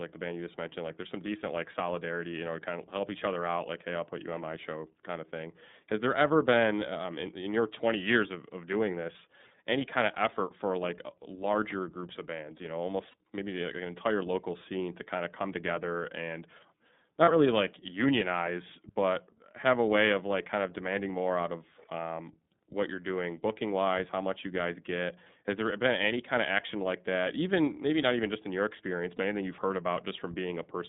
like the band you just mentioned, like there's some decent like solidarity, you know, to kind of help each other out, like, hey, I'll put you on my show kind of thing. Has there ever been, um, in, in your 20 years of, of doing this, any kind of effort for like larger groups of bands, you know, almost maybe like an entire local scene to kind of come together and not really like unionize, but have a way of like kind of demanding more out of um, what you're doing, booking wise, how much you guys get. Has there been any kind of action like that? Even maybe not even just in your experience, but anything you've heard about just from being a person